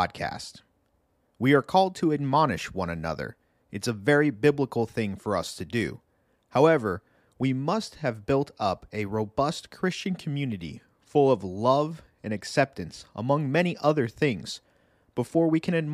Podcast. We are called to admonish one another. It's a very biblical thing for us to do. However, we must have built up a robust Christian community full of love and acceptance, among many other things, before we can